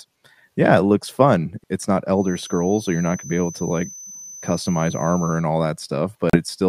yeah, it looks fun. It's not Elder Scrolls, so you're not going to be able to like customize armor and all that stuff, but it still